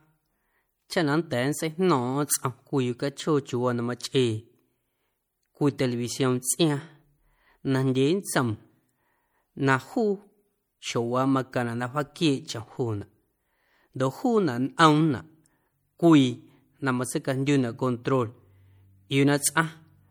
chaꞌ na nnda̱a̱ nntseijno̱o̱ⁿꞌo̱ⁿ tsꞌom cwii yucachjoo chiuuwaa na machꞌee cwii televisión tsꞌiaaⁿ najndyee nntsoom na juu xjowaaꞌ macaⁿnaꞌ na nncjaaquieeꞌ chom juunaꞌ ndoꞌ juunaꞌ ñꞌoomnaꞌ cwii na matseicajndyunaꞌ control yuu na tsꞌaⁿ